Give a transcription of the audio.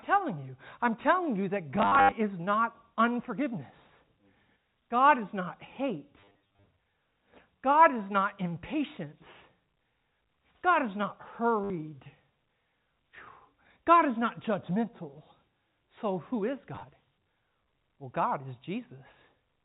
telling you? I'm telling you that God is not unforgiveness. God is not hate. God is not impatience. God is not hurried. God is not judgmental. So, who is God? Well, God is Jesus,